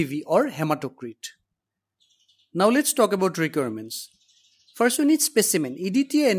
or hematocrit. Now let's talk about requirements. First we need specimen. EDTA